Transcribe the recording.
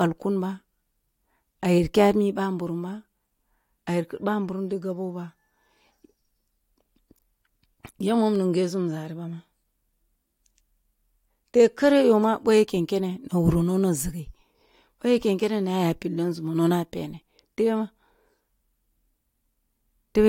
balk un ba, ayar kya mi ba mburum ba, a yar ki ba mburum gabyo bay a mom nunghe zumza rib a te kare yo ma boh ya ken kene ba wuro nono zegeh, boh ya ken kene na aya pilli nzumo nono pene tebeh man